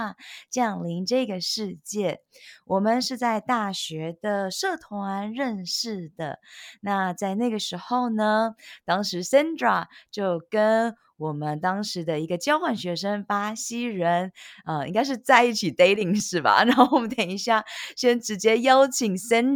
降临这个世界。我们是在大学的社团认识的。那在那个时候呢，当时 Sandra 就跟我们当时的一个交换学生，巴西人，呃，应该是在一起 dating 是吧？然后我们等一下，先直接邀请 s a n